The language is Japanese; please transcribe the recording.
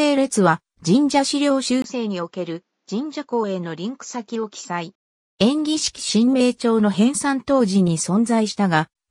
列は、神社資料修正における神社公へのリンク先を記載。演技式神明帳の編纂当時に存在したが、